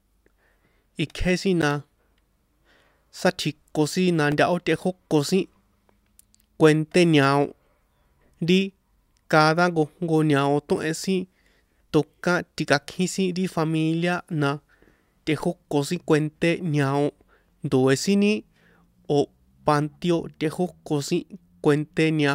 ikjén sin sátsji̱ko sin na ntahó tꞌejóko sin kuenté ñao ri cada jnkojnko ñao tóhen sin tokán ti̱kakjín sin ti familia na tꞌejóko sin kuenté ñao ndoe̱ sin ni? O̱ panteo tꞌejóko sin kuenté ñao